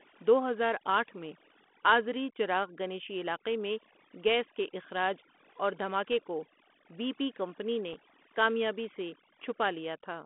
ہزار آٹھ میں آذری چراغ گنیشی علاقے میں گیس کے اخراج اور دھماکے کو بی پی کمپنی نے کامیابی سے چھپا لیا تھا.